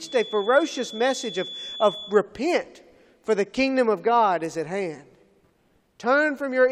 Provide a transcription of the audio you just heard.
a ferocious message of, of repent, for the kingdom of God is at hand. Turn from your